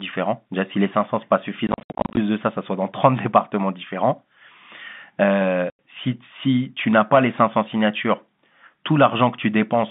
différents. Déjà, si les 500, n'est pas suffisant, faut qu'en plus de ça, ça soit dans 30 départements différents. Euh, si, tu n'as pas les 500 signatures, tout l'argent que tu dépenses